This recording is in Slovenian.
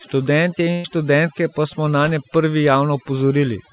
Študentje in študentke pa smo nanje prvi javno opozorili.